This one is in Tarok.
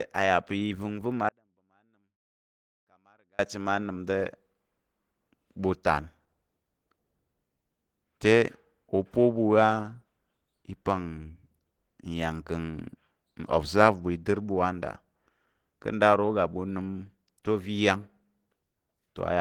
a yà pa̱ i va̱ngva̱ mma chit mma nəm te ɓu tán, te opo ɓu a i pang nyà ka̱ observe ɓu dər ɓu wan ta ka̱ nda nro ga ɓu nəm te oza̱ i yang, toh a yà